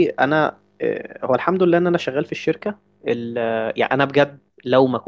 ايه انا آه، هو الحمد لله ان انا شغال في الشركه ال- آه، يعني انا بجد لو ما